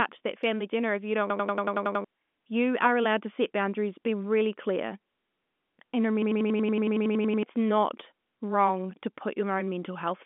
up to that family dinner if you don't You are allowed to set boundaries, be really clear. And remember, it's not wrong to put your own mental health